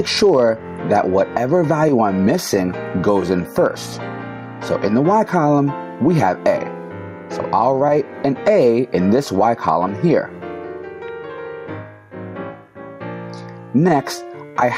sure that whatever value I'm missing goes in first. So in the y column, we have a. So I'll write an A in this Y column here. Next, I